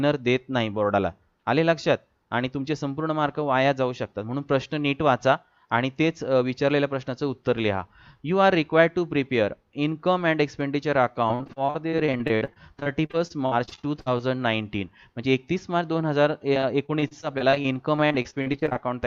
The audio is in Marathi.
देत नाही बोर्डाला आले लक्षात आणि तुमचे संपूर्ण मार्क वाया जाऊ शकतात म्हणून प्रश्न नीट वाचा आणि तेच विचारलेल्या प्रश्नाचं उत्तर लिहा you are required to prepare income and expenditure account for the year ended thirty first March two thousand nineteen म्हणजे एकतीस मार्च दोन हजार एकोणीसचं आपल्याला इन्कम अँड एक्सपेंडिचर अकाउंट